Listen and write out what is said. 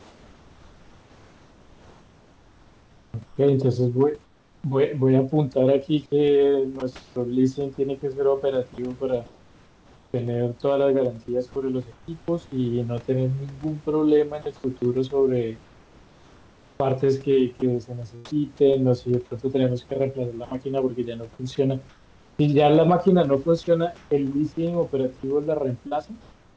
Ok, entonces voy, voy, voy a apuntar aquí que nuestro leasing tiene que ser operativo para tener todas las garantías sobre los equipos y no tener ningún problema en el futuro partes que, que se necesiten, no sé, de pronto tenemos que reemplazar la máquina porque ya no funciona. Si ya la máquina no funciona, el leasing operativo la reemplaza.